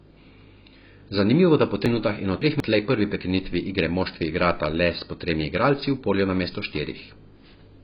Zanimivo, da po treh minutah in odtlej prvi prekinitvi igre moštvi igrata le s po tremi igralci v polju namesto štirih.